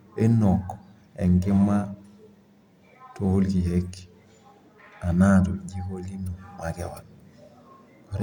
iinok enkima torkeek enaa toljikoi makeon. oore